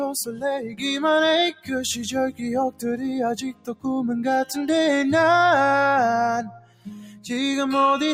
설레기만 해 그 시절 기억들이 아직도 꿈은 같은데 난 지금 어디로